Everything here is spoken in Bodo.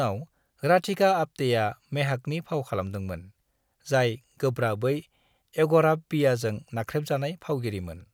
राधिका आप्टेआ मेहाकनि फाव खालामदोंमोन, जाय गोब्राबै एग'राफबियाजों नाख्रेबजानाय फावगिरिमोन।